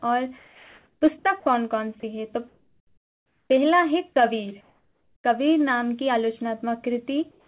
और पुस्तक कौन कौन सी है तो पहला है कबीर कबीर नाम की आलोचनात्मक कृति